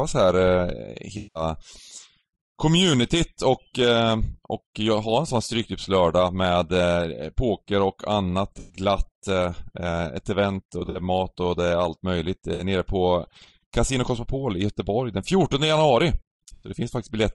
här eh, hela communityt och, eh, och jag har en sån stryktipslördag med poker och annat glatt. Ett event och det är mat och det är allt möjligt nere på Casino Cosmopol i Göteborg den 14 januari. det finns faktiskt biljetter